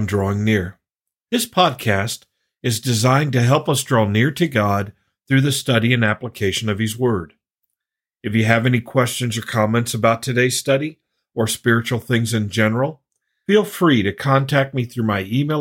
Drawing Near. This podcast is designed to help us draw near to God through the study and application of His Word. If you have any questions or comments about today's study or spiritual things in general, feel free to contact me through my email